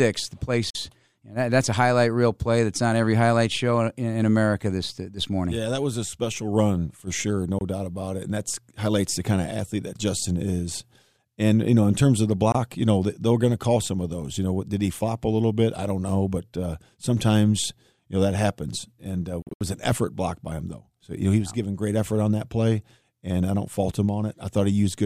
sticks, the place that, that's a highlight reel play that's on every highlight show in, in, America this this morning. Yeah, that was a special run for sure, no doubt about it. And that highlights the kind of athlete that Justin is. And you know, in terms of the block, you know they're going to call some of those. You know, did he flop a little bit? I don't know, but uh, sometimes you know that happens. And uh, it was an effort block by him though. So you know he was yeah. giving great effort on that play, and I don't fault him on it. I thought he used good